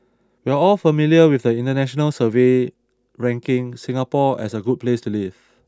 we're all familiar with the international survey ranking Singapore as a good place to live